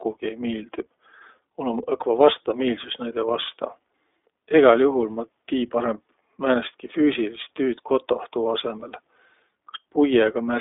sukugi ei miildüq. Mul um õkva vastamiilsüs naidõ vastaEgäl juhul ma tii parõmb määnestki füüsilist tüüd kotoh, tuu asõmõl. Kas puiõga